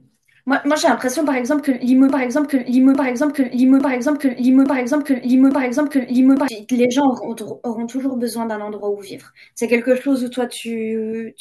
moi, moi j'ai l'impression, par exemple, que l'immobilier, tu- les gens auront, auront- auront toujours besoin d'un endroit où vivre. C'est quelque chose où toi, tu,